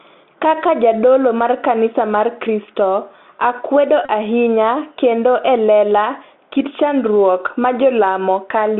kaka jadolo mar kanisa mar kristo, akwedo ahinya kendo e lela kit chandruok ma jolamo kaleye